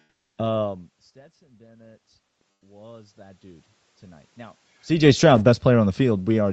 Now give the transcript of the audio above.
Um, Stetson Bennett was that dude tonight. Now, CJ Stroud, best player on the field. We